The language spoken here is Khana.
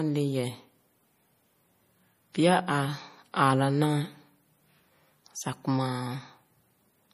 le yɛɛ pya āā āāra naah kuma